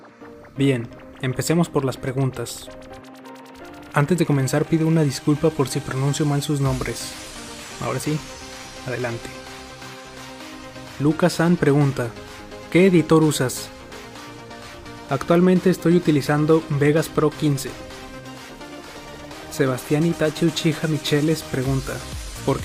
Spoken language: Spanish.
Bien, empecemos por las preguntas. Antes de comenzar pido una disculpa por si pronuncio mal sus nombres. Ahora sí, adelante. Lucas San pregunta, ¿qué editor usas? Actualmente estoy utilizando Vegas Pro 15. Sebastián Itachi Uchiha Micheles pregunta, ¿por